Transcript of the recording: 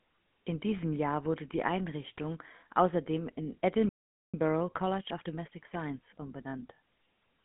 In diesem Jahr wurde die Einrichtung außerdem in "Edinburgh College of Domestic Science" umbenannt.